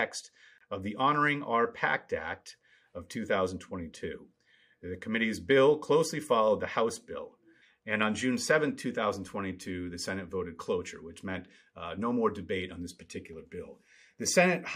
text of the Honoring Our Pact Act of 2022. The committee's bill closely followed the House bill. And on June 7, 2022, the Senate voted cloture, which meant uh, no more debate on this particular bill. The Senate,